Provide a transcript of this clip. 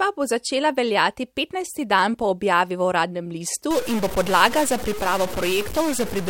bo začela veljati petnajsti dan po objavi v uradnem listu in bo podlaga za pripravo projektov za